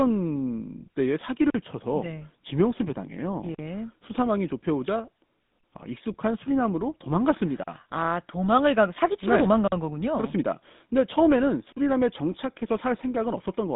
원대의 사기를 쳐서 네. 지명수배 당해요. 예. 수사망이 좁혀오자 아, 익숙한 수리남으로 도망갔습니다. 아 도망을 간 사기치고 네. 도망간 거군요. 그렇습니다. 근데 처음에는 수리남에 정착해서 살 생각은 없었던 것